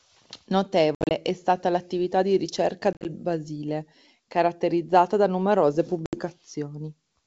Notevole è stata l'attività di ricerca del Basile, caratterizzata da numerose pubblicazioni.